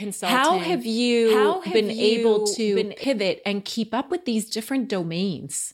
consulting. How have you been able to pivot and keep up with these different domains?